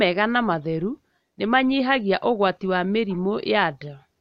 mega na matheru ni manyihagia ũgwati wa mĩrimũ ya nda.